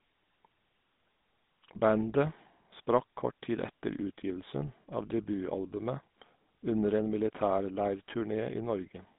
Bandet sprakk kort tid etter utgivelsen av debutalbumet , under en militærleirturné i Norge.